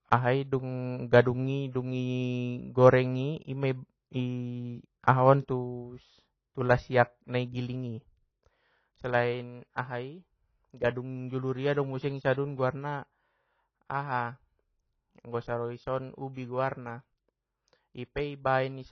ahai dung gadung i dung goreng i ima ahaon lasiak na igiling i selain ahai gadung julur i adong muse i sadun guarna aha! Anggo saro i son ubi guarna, ipe i baen i